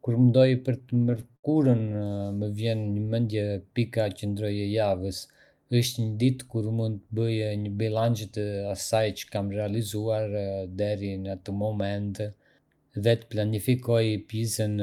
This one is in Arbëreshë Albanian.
Kur mendoj për të mërkurën, më vjen në mendje pika qendrore e javës. Është një ditë kur mund të bëj një bilanc të asaj që kam realizuar deri në atë moment dhe të planifikoj pjesën